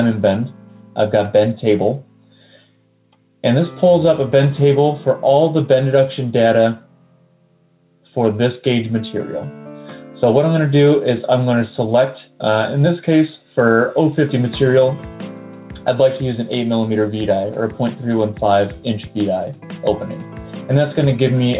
Diamond Bend, I've got Bend Table. And this pulls up a bend table for all the bend deduction data for this gauge material. So what I'm going to do is I'm going to select, uh, in this case for 050 material, I'd like to use an 8 millimeter V-die or a 0.315 inch V-die opening. And that's going to give me